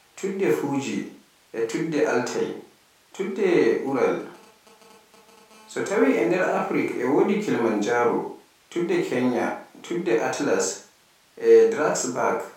tufnde Fuji, tufnde Altai, tufnde Ural So tawii e nder Afrik e woodi, Kilimanjaro, tufnde Kenyaa, tufnde Atlas, Drakensberg,